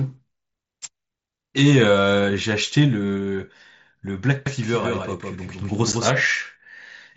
tout. Et euh, j'ai acheté le le Black Cleaver à l'époque, donc une grosse hache.